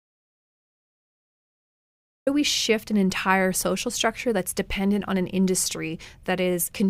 do we shift an entire social structure that's dependent on an industry that is